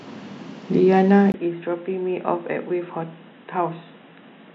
Leanna is dropping me off at Wave House